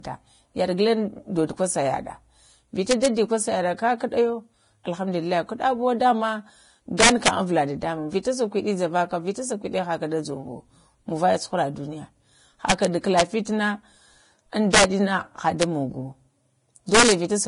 yaɗa ghulaŋ dodi kosayaɗa vita dadəkosayaɗa kakaɗayə alhamdulillahə kaɗabiyio da ma ganu kam əeva dadamiŋm, vita sakwidə javaka, vita sakwidə haka da jəvuwo, manvayə cuhuraduniya, aka dukala fitina na indaɗənə ha ɗamogowo dələ vita